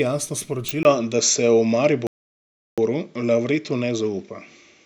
jasno sporočilo, da se v Mariboru Lavretu ne zaupa.